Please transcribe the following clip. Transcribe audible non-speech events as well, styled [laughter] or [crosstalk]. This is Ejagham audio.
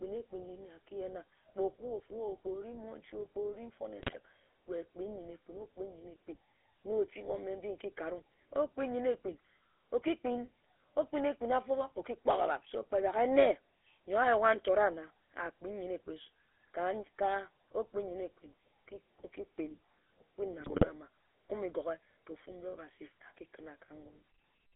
kpin ekpin nji nne aki yenna, kpe okue-okue-o, kpe ori monche, kpe ori nfonne etek, we kpin, yenne ekpin na otib omme mbi mme nki kare-un. Okpin nyenne ekpin, oki kpin, okpin ekpin afobha oki kpor babab. So [unintelligible] kpe baghe-ne yor ayugha nchora na akpin nyenne ekpin, ka okpin nyenne ekpin okpin na abon ama okumme gog-ge ta ofu oba si akak atabe.